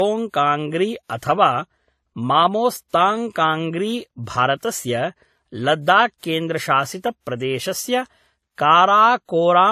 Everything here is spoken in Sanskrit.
मामोस्तोङ्ग्काङ्ग्री अथवा मामोस्ताङ्ग्काङ्ग्री, भारतस्य लद्दाख्केन्द्रशासितप्रदेशस्य काराकोराम्श्रेण्याः